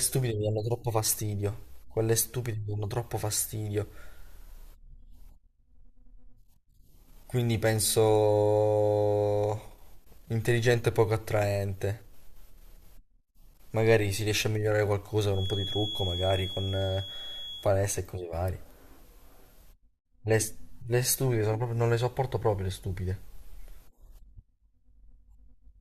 stupide mi danno troppo fastidio. Quelle stupide mi danno troppo fastidio. Quindi penso intelligente e poco attraente. Magari si riesce a migliorare qualcosa con un po' di trucco, magari con eh, palestra e cose varie. Le, le stupide sono proprio, non le sopporto proprio le stupide.